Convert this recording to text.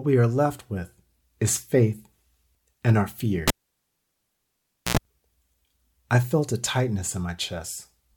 we are left with is faith and our fears. I felt a tightness in my chest.